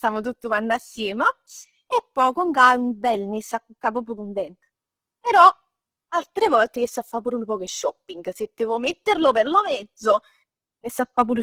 stamm tutt quant assiem. E pò con calma bell, m' jess 'a cuccà proprj cuntent. Però altre volte jess 'a fa pur nu poc 'e shopping. Se devo metterlo per lo mezzo, jess 'a fa pur